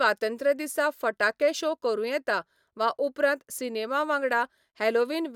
स्वातंत्र्य दिसा फटाके शो करूं येता वा उपरांत सिनेमा वांगडा हॅलोवीन